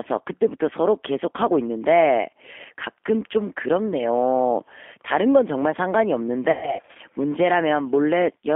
그때부터 서로 계속하고 있는데 가끔 좀 그렇네요. 다른 건 정말 상관이 없는데 문제라면 몰래